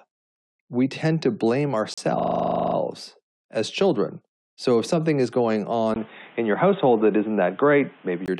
we tend to blame ourselves as children. So if something is going on in your household that isn't that great, maybe your